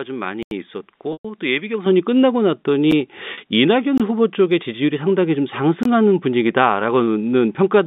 좀 많이 있었고 또 예비 경선이 끝나고 났더니 이낙연 후보 쪽의 지지율이 상당히 좀 상승하는 분위기다라고는 평가들이